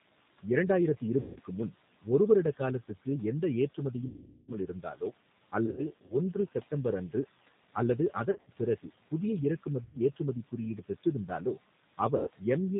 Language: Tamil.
இரண்டாயிரத்து இருபதுக்கு முன் ஒரு வருட காலத்துக்கு எந்த ஏற்றுமதியும் செய்யாமல் இருந்தாலோ அல்லது ஒன்று செப்டம்பர் அன்று அல்லது அதற்கு பிறகு புதியஇறக்குமதி ஏற்றுமதி குறியீடு பெற்றிருந்தாலோ, அவர்